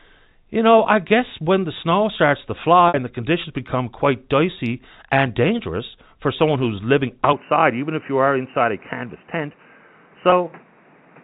you know, I guess when the snow starts to fly and the conditions become quite dicey and dangerous for someone who's living outside, even if you are inside a canvas tent. So,